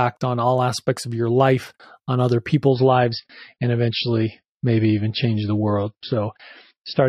on all aspects of your life, on other people's lives, and eventually maybe even change the world. So starting